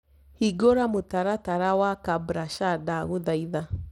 hĩngura mũtaratara wa kabrasha ndagũthaĩtha